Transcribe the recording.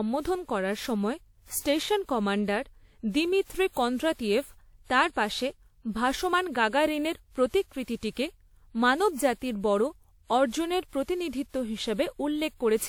সম্বোধন করার সময়, স্টেশন কমান্ডার দিমিত্রি কন্ড্রাতিয়েভ তার পাশে ভাসমান গাগারিনের প্রতিকৃতিটিকে 'মানবজাতির বড়' অর্জনের প্রতিনিধিত্ব হিসাবে উল্লেখ